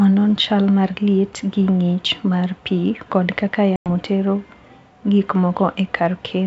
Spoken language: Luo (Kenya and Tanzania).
onon chal mar liet gi ng'ich mar pi kod kaka yamo tero gik moko e kar keno,